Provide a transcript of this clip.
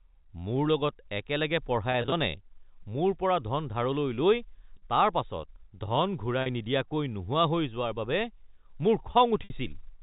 মোৰ লগত একেলগে পঢ়া এজনে মোৰ পৰা ধন ধাৰলৈ লৈ তাৰ পাছত ধন ঘূৰাই নিদিয়াকৈ নোহোৱা হৈ যোৱাৰ বাবে মোৰ খং উঠিছিল।